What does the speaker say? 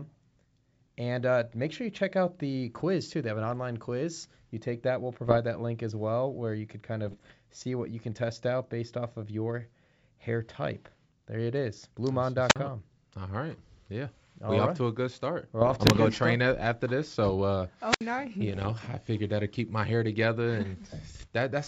And uh, make sure you check out the quiz too. They have an online quiz. You take that, we'll provide that link as well, where you could kind of see what you can test out based off of your hair type. There it is, blumaan.com. All right. Yeah. All we right. off to a good start. We're off to I'm gonna go train start. after this. So uh, oh nice. You know, I figured that'll keep my hair together, and that that's